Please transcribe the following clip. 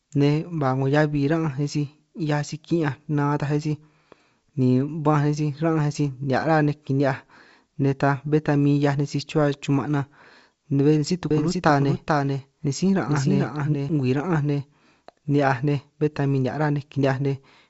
nej, ba 'ngo heabi ran'anj nej sij 'hiaj sij ki'ñanj nan ataj nej sij ni ba'anj nej sij ra'anj nej sij nihia' ruhua nej et kini'hiaj nej et ta, bé ta min 'hiaj nej sij chuhua chuman' nan ni bé sí tuku luta nej sí ra'anj nej ngwii ra'anj nej, ni'hiaj nej bé ta min nihia' ruhua nej et kini'hiaj nej